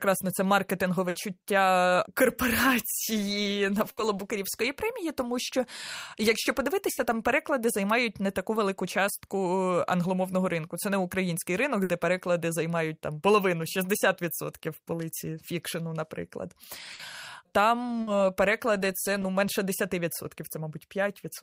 прекрасне це маркетингове чуття корпорації навколо Букерівської премії, тому що, якщо подивитися, там переклади займають не таку велику частку е, англомовного ринку. Це не український ринок, де переклади займають там половину, 60% в полиці фікшену, наприклад. Там е, переклади це ну, менше 10%, це, мабуть, 5%,